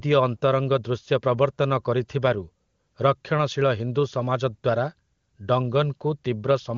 ଅନ୍ତରଙ୍ଗ ଦୃଶ୍ୟ ପ୍ରବର୍ତ୍ତନ କରିଥିବାରୁ ରକ୍ଷଣଶୀଳ ହିନ୍ଦୁ ସମାଜ ଦ୍ୱାରା ଡଙ୍ଗନ୍‌ଙ୍କୁ ତୀବ୍ର